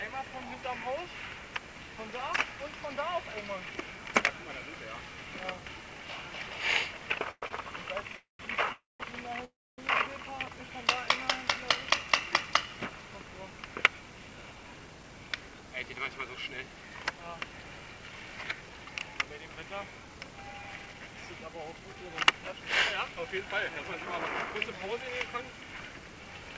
einmal von hinterm Haus, von da und von da auf einmal. Ja, guck mal, da sind wir, ja. ja. Und als ich die da hingelegt habe, hat mich von da einer schnell. Ja. Bei dem Wetter ist es aber auch gut, wenn man Ja, auf jeden Fall, dass man immer eine kurze Pause nehmen kann.